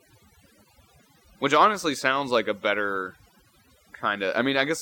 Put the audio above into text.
Which honestly sounds like a better kind of. I mean, I guess